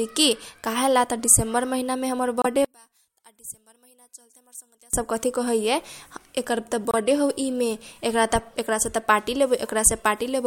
की त काहेला त डिसेम्बर महिना मे हमर बर्थडे बा डिसेम्बर महिना चहरते हमर संगघतीया सब कथी कहैये। येकर त बर्थडे हौ न महिना मे येकरा सेत पार्टी लेबौ